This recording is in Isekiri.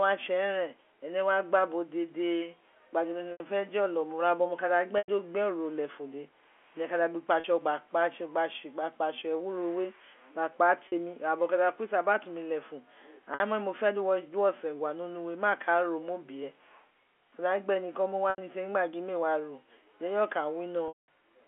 wa tse enen ene wa gba bo dede gba jolo ubo tene fe folo ira bobo mo ka da gin gbe do gbe erun ro lefun ode ene ka da gba ukpatso gba kpa gba kpa temi irabobo o ka da kuro isabatu mi lefun ain mummy mo fe di wo sengha ni onwu maa ka ro mo bie mai gigbe gi niko ari temi ee wa gba ka ro ireje oka wino